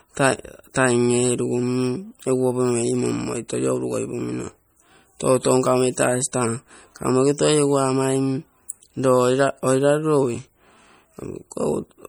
taa taim erugu egu opo mei, mommoi toi ouurugoipomino toutou nkagu mei toi aposi kamo toi egu amai lo ouraruro ui, egu ikou